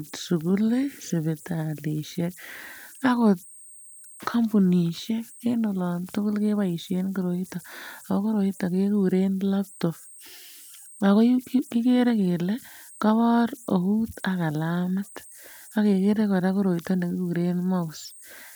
sukuli sipitalishek akot kompunishek en olon tukuk keboishen koroiton okoroiton kekuren laptop. Ako kikere kele kobor eut ak kalamit ak kekere Koraa koroiton nekikuren mouse